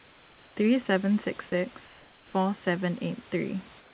three seven six six four seven eight three